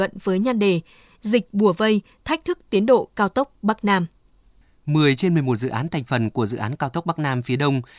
luận với nhan đề Dịch bùa vây, thách thức tiến độ cao tốc Bắc Nam. 10 trên 11 dự án thành phần của dự án cao tốc Bắc Nam phía Đông